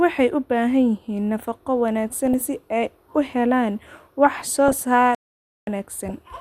waxay u baahan yihiin nafaqo wanaagsan si ay u helaan wax soo saar wanaagsan.